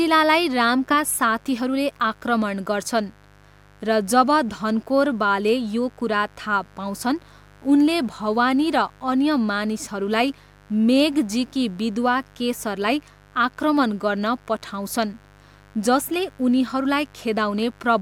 रसिलालाई रामका साथीहरूले आक्रमण गर्छन् र जब धनकोर बाले यो कुरा थाहा पाउँछन्, उनले भवानी र अन्य मानिसहरूलाई मेघ जीकी विधवा केसरलाई आक्रमण गर्न पठाउँछन्, जसले उनीहरूलाई खेदाउने